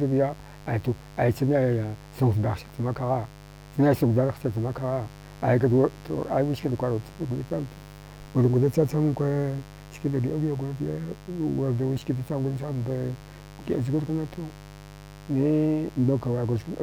jagjagya to aya chanaya to aya chanaya sunukcha baighsircha makagha chanaya sunukcha dadaghsircha makagha aya kadawur aya wiskada kwarwud chana gole tama wudakwa da dachachamankwa skida giɗugida gurva wiskada chamgurnicham wudan giɗachgurka to ni bika